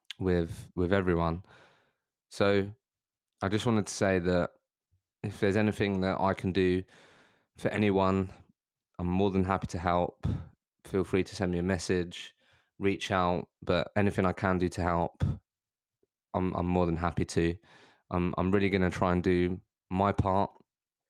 with with everyone. So I just wanted to say that if there's anything that I can do for anyone, I'm more than happy to help. Feel free to send me a message, reach out, but anything I can do to help, I'm I'm more than happy to. I'm I'm really going to try and do my part